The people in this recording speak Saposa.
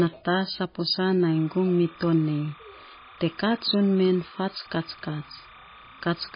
taa saposa, nainy gum mito nei, te kan tsun me fuan katskats.